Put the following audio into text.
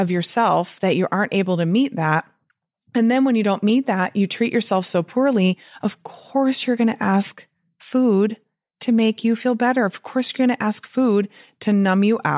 of yourself that you aren't able to meet that. And then when you don't meet that, you treat yourself so poorly. Of course, you're going to ask food to make you feel better. Of course, you're going to ask food to numb you